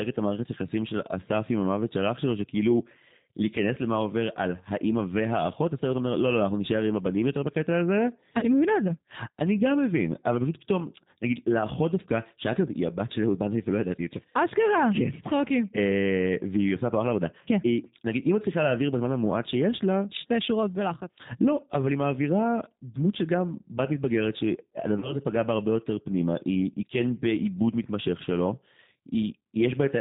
את המערכת יחסים של אסף עם המוות של אח שלו, שכאילו להיכנס למה עובר על האימא והאחות, הסרט אומר לא לא אנחנו נשאר עם הבנים יותר בקטע הזה. אני מבינה את זה. אני גם מבין, אבל פשוט פתאום נגיד, לאחות דווקא, שאגב, היא הבת של אהוד בנדלי ולא ידעתי את זה. אשכרה, כן. צחוקים. אה, והיא עושה פה אחלה עבודה. כן. היא, נגיד, אם את צריכה להעביר בזמן המועט שיש לה... שתי שורות בלחץ. לא, אבל היא מעבירה דמות שגם בת מתבגרת, שהדבר פגע בה הרבה יותר פנימה. היא, היא כן בעיבוד מתמשך שלו. היא, יש בה את